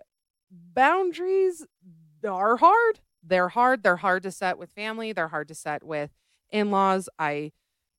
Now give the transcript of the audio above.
boundaries are hard. They're hard. They're hard to set with family, they're hard to set with in laws. I